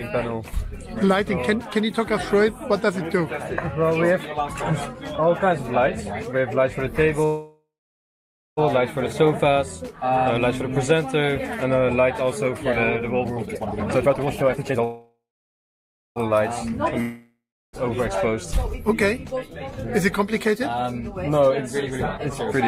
panel. Lighting. So can can you talk us through it? What does it do? Well, we have all kinds of lights. We have lights for the table, lights for the sofas, uh, lights for the presenter, and a light also for the, the whole room. So throughout the whole show, I have to change all the lights to make overexposed. Okay. Is it complicated? Um, no, it's it's